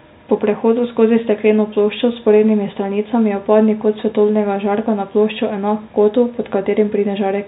Po prehodu skozi stekleno ploščo z vzporednimi stranicami je vpadni kot svetlobnega žarka na ploščo enak kotu, pod katerim pride žarek